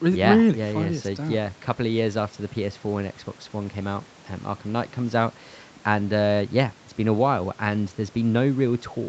really? yeah, really? yeah, five yeah. So down. yeah, a couple of years after the PS4 and Xbox One came out, um, Arkham Knight comes out, and uh, yeah, it's been a while, and there's been no real talk